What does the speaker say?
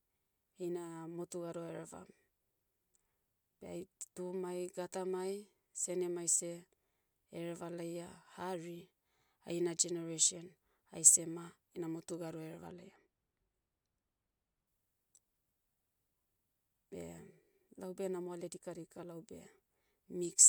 heina, motu gado aherevam. Beh ai, t- tubumai gatamai, senemai seh, ehereva laia, hari, ai ina generation, aise ma, ina motu gado hereva laiam. Beh, laube na moale dikadika laube, mix